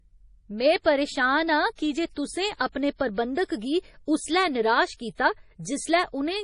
में परेशान आं की जे तुसें अपने प्रबंधक गी उसलै निराश कीता जिसलै उ'नें